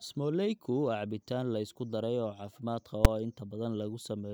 Smooleyku waa cabitaan la isku daray oo caafimaad qaba oo inta badan lagu sameeyo